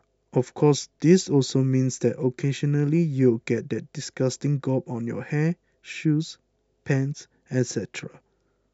of course this also means that occasionally you'll get that disgusting gob on your hair shoes pants etcetera